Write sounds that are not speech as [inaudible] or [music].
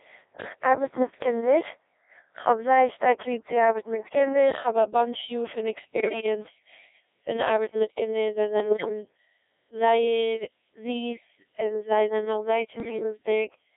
איך ארבעט מיט קינדער, כ'האב זייער שטארק ליב צו ארבעטן מיט קינדער, כ'האב א באנטש [unintelligible] פון עקספיריענס פון ארבעטן מיט קינדער. זיי זענען זייער זיס און זיי זענען נאך זייער תמימות'דיג,